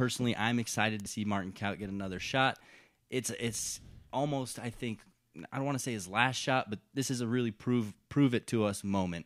Personally, I'm excited to see Martin Kaut get another shot. It's it's almost I think I don't want to say his last shot, but this is a really prove prove it to us moment.